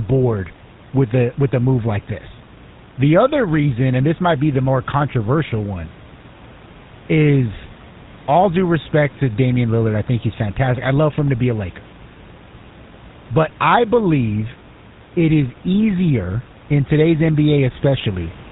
board with the with a move like this. The other reason, and this might be the more controversial one, is all due respect to Damian Lillard. I think he's fantastic. I'd love for him to be a Laker. But I believe it is easier in today's NBA, especially,